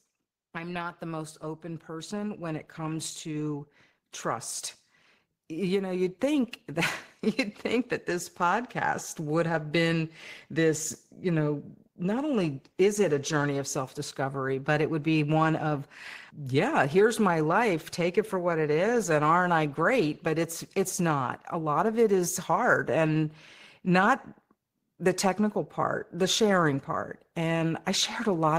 I'm not the most open person when it comes to trust you know, you'd think that you'd think that this podcast would have been this, you know, not only is it a journey of self discovery, but it would be one of, yeah, here's my life, take it for what it is, and aren't I great? But it's it's not. A lot of it is hard and not the technical part, the sharing part. And I shared a lot